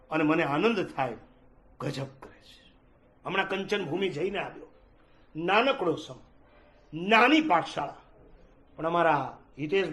અને મને આનંદ થાય ગજબ કરે છે હમણાં કંચનભૂમિ જઈને આવ્યો નાનકડો સંઘ નાની પાઠશાળા પણ અમારા હિતેશભાઈ